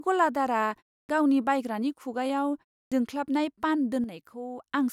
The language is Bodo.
गलादारआ गावनि बायग्रानि खुगायाव जोंख्लाबनाय पान दोननायखौ आं